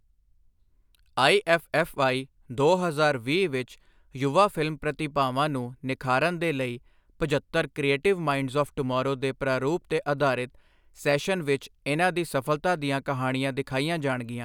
IFFI, ਦੋ ਹਜ਼ਾਰ ਵੀਹ ਵਿੱਚ ਯੁਵਾ ਫਿਲਮ ਪ੍ਰਤਿਭਾਵਾਂ ਨੂੰ ਨਿਖਾਰਨ ਦੇ ਲਈ ਪਝੱਤਰ ਕ੍ਰਿਏਟਿਵ ਮਾਈਡ੍ਸ ਆਵ੍ ਟੁਮਾਰੋ ਦੇ ਪ੍ਰਾਰੂਪ ਤੇ ਅਧਾਰਿਤ ਸ਼ੈਸਨ ਵਿੱਚ ਇਨ੍ਹਾਂ ਦੀ ਸਫ਼ਲਤਾ ਦੀਆਂ ਕਹਾਣੀਆਂ ਦਿਖਾਈਆਂ ਜਾਣਗੀਆਂ।